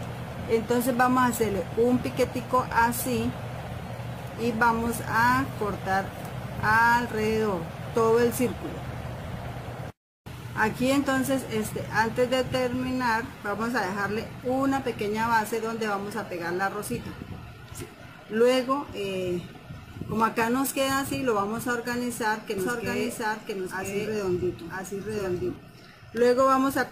Entonces vamos a hacerle un piquetico así y vamos a cortar alrededor, todo el círculo. Aquí entonces, este, antes de terminar, vamos a dejarle una pequeña base donde vamos a pegar la rosita. Luego, eh, como acá nos queda así, lo vamos a organizar que nos quede así redondito, ¿cierto? Luego vamos a